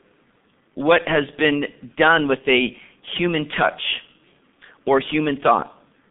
what has been done with a human touch or human thought.